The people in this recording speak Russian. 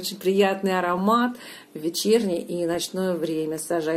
очень приятный аромат в вечернее и ночное время. Сажайте